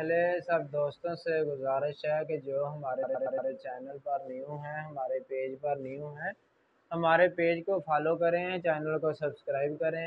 पहले सब दोस्तों से गुजारिश है कि जो हमारे चैनल पर न्यू हैं हमारे पेज पर न्यू हैं हमारे पेज को फॉलो करें चैनल को सब्सक्राइब करें